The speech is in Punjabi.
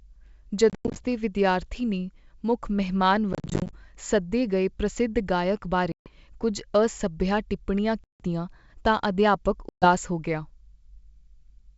ਜਦੋਂ ਉਸ ਦੇ ਵਿਦਿਆਰਥੀ ਨੇ ਮੁੱਖ ਮਹਿਮਾਨ ਵਜੋਂ ਸੱਦੇ ਗਏ ਪ੍ਰਸਿੱਧ ਗਾਇਕ ਬਾਰੇ ਕੁੱਝ ਅਸਭਿਆ ਟਿੱਪਣੀਆਂ ਕੀਤੀਆਂ ਤਾਂ ਅਧਿਆਪਕ ਉਦਾਸ ਹੋ ਗਿਆ।